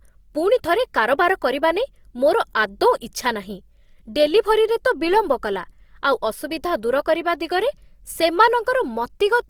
ପୁଣି ଥରେ କାରବାର କରିବା ନେଇ ମୋର ଆଦୌ ଇଚ୍ଛା ନାହିଁ। ଡେଲିଭରୀରେ ତ ବିଳମ୍ବ କଲା, ଆଉ ଅସୁବିଧା ଦୂର କରିବା ଦିଗରେ ସେମାନଙ୍କର ମତିଗତି